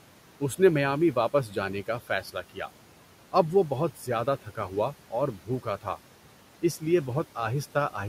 اُس نے میامی واپس جانے کا فیصلہ کیا۔ اب وہ بُہت ذیادہ تھکا ہوا اور بھوکا تھا، اس لئے بُہت آہستہ